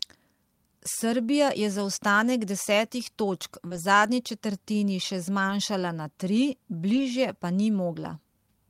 Srbija je zaostanek desetih točk v zadnji četrtini še zmanjšala na tri, bližje pa ni mogla.